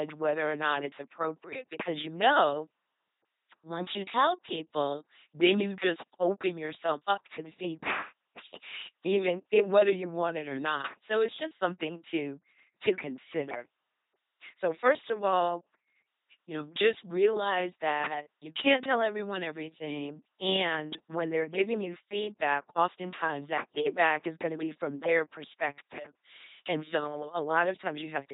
whether or not it's appropriate because you know once you tell people, then you just open yourself up to the feedback, even it, whether you want it or not. So it's just something to to consider. So first of all, you know, just realize that you can't tell everyone everything. And when they're giving you feedback, oftentimes that feedback is going to be from their perspective. And so a lot of times you have to